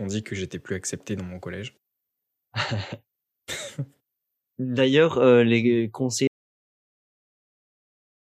on dit que j'étais plus accepté dans mon collège. D'ailleurs, euh, les conseillers